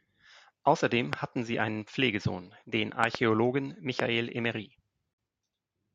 Außerdem hatte sie einen Pflegesohn, den Archäologen Michael Emery.